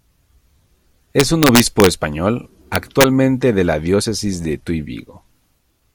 Es un obispo español, actualmente de la diócesis de Tuy-Vigo.